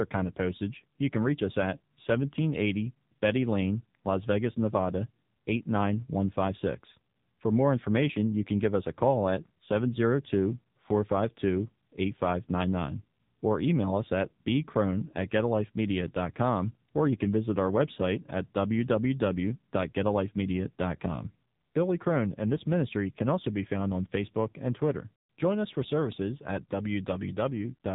kind of postage, you can reach us at 1780 Betty Lane, Las Vegas, Nevada 89156. For more information, you can give us a call at 702 452 8599 or email us at bcrone at getalifemedia.com or you can visit our website at www.getalifemedia.com. Billy Crone and this ministry can also be found on Facebook and Twitter. Join us for services at www.sunriselv.com.